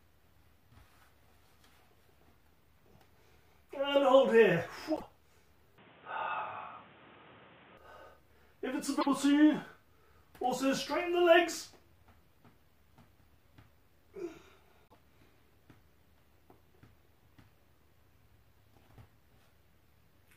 there. If it's available to you, also straighten the legs